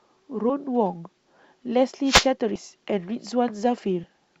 Ron Wong Leslie Charteris and Ridzwan Dzafir